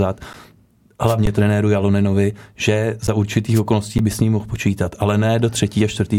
hlavně trenéru Jalonenovi, že za určitých okolností by s ním mohl počítat, ale ne do třetí a čtvrtý